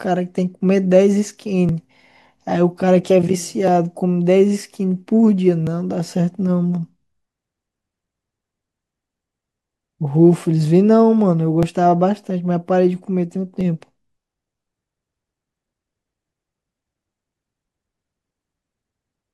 cara que tem que comer 10 skin. Aí o cara que é viciado come 10 skin por dia. Não dá certo não, mano. Ruffles, vi não, mano. Eu gostava bastante, mas parei de comer tem um tempo.